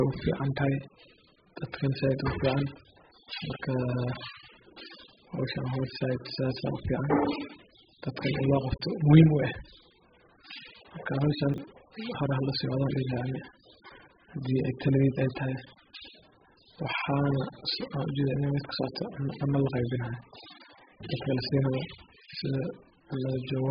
u fiicantahay. marka howshan wa howl sait u fican dadka neh in loo qabto muhim u eh.marka howshan hore ha loo siwaddo aya dihi laha ani hadi ay taladeyda eey tahay, waxana ujeda inay meesha kasocoto in cuno la qeybinayo dadka lasinayo sida cunada jogada